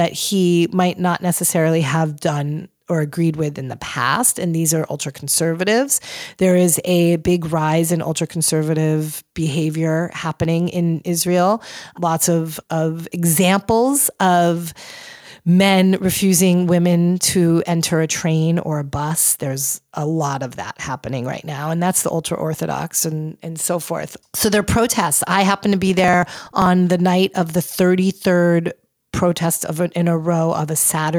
that he might not necessarily have done or agreed with in the past, and these are ultra conservatives. There is a big rise in ultra conservative behavior happening in Israel. Lots of, of examples of men refusing women to enter a train or a bus. There's a lot of that happening right now, and that's the ultra orthodox and and so forth. So there are protests. I happen to be there on the night of the 33rd protests of in a row of a